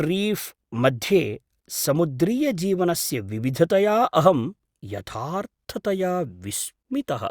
reef मध्ये समुद्रीयजीवनस्य विविधतया अहं यथार्थतया विस्मितः